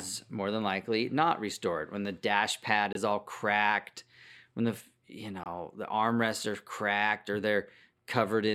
more than likely not restored. When the dash pad is all cracked, when the, you know, the armrests are cracked or they're, covered